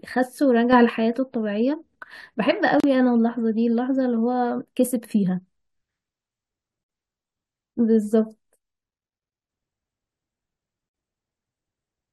خس ورجع لحياته الطبيعية بحب قوي انا اللحظه دي اللحظه اللي هو كسب فيها بالظبط